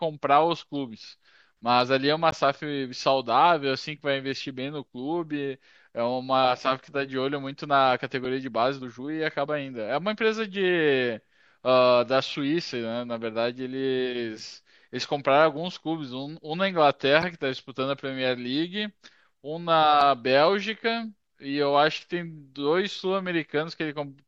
comprar os clubes. Mas ali é uma SAF saudável, assim, que vai investir bem no clube. É uma SAF que está de olho muito na categoria de base do Ju e acaba ainda. É uma empresa de, ah, da Suíça, né? Na verdade, eles, eles compraram alguns clubes. Um, um na Inglaterra, que está disputando a Premier League. Um na Bélgica e eu acho que tem dois sul-americanos que ele com-